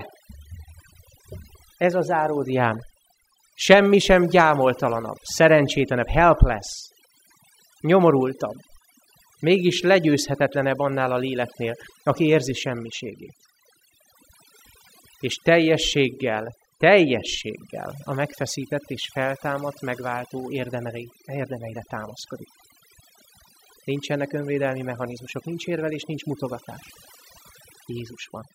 De ez az áródiám. Semmi sem gyámoltalanabb, szerencsétlenebb, helpless, nyomorultabb, mégis legyőzhetetlenebb annál a léleknél, aki érzi semmiségét. És teljességgel, teljességgel a megfeszített és feltámadt megváltó érdemeire támaszkodik. Nincsenek önvédelmi mechanizmusok, nincs érvelés, nincs mutogatás. Jézus van.